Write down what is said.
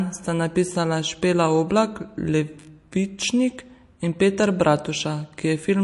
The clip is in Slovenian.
sta napisala Špela Oblak Levičnik in Peter Bratuša, ki je film